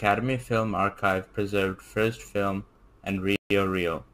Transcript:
Academy Film Archive preserved "First Film" and "Rio Reel"